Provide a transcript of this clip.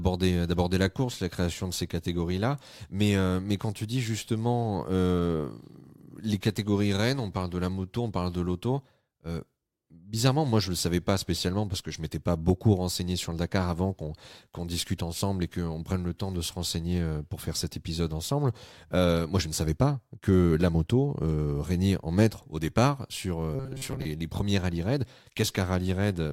d'aborder d'aborder la course, la création de ces catégories-là, mais, mais quand tu dis justement les catégories reines, on parle de la moto, on parle de l'auto, bizarrement, moi, je ne le savais pas spécialement parce que je m'étais pas beaucoup renseigné sur le Dakar avant qu'on discute ensemble et qu'on prenne le temps de se renseigner euh, pour faire cet épisode ensemble. Euh, moi, je ne savais pas que la moto euh, régnait en maître au départ sur, sur les, premiers rallye raids. Qu'est-ce qu'un rallye raid